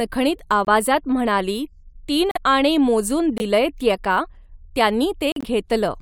खणखणीत आवाजात म्हणाली तीन आणे मोजून दिलंय त्येका, त्यांनी ते घेतलं